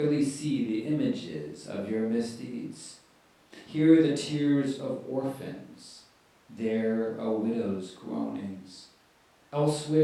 see the images of your misdeeds. Here the tears of orphans, there a widow's groanings. Elsewhere